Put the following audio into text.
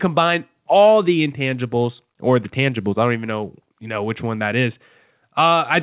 combine all the intangibles or the tangibles, I don't even know, you know, which one that is. Uh, I